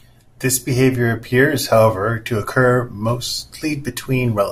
This behavior appears, however, to occur mostly between